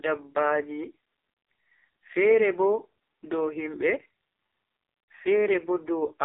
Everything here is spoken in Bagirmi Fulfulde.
dabbaji, fere bo dow himbe, fere bo dow